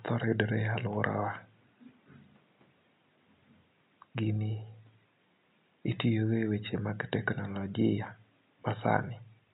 thor yudore e aluorawa gini itiyo go e weche mag teknolojia masani